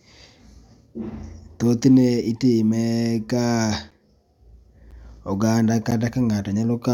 thothne nitime ka oganda kata ka ng'ato nyalo